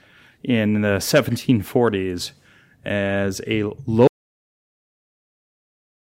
in the 1740s as a lowly